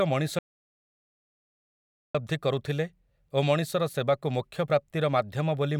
ମଣିଷଠାରେ ଉପଲବ୍ଧି କରୁଥିଲେ ଓ ମଣିଷର ସେବାକୁ ମୋକ୍ଷପ୍ରାପ୍ତିର ମାଧ୍ୟମ ବୋଲି